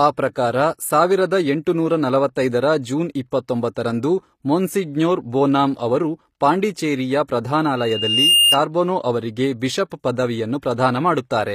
ಆ ಪ್ರಕಾರ ಸಾವಿರದ ಎಂಟುನೂರ ನಲವತ್ತೈದರ ಜೂನ್ ಇಪ್ಪತ್ತೊಂಬತ್ತರಂದು, ಮೊನ್ಸಿಜ್ಞೊರ್ ಬೊನಾಂ ಅವರು ಪಾಂಡಿಚೇರಿಯ ಪ್ರಧಾನಾಲಯದಲ್ಲಿ ಶಾರ್ಬೊನೊ ಅವರಿಗೆ ಬಿಷಪ್ ಪದವಿಯನ್ನು ಪ್ರದಾನ ಮಾಡುತ್ತಾರೆ.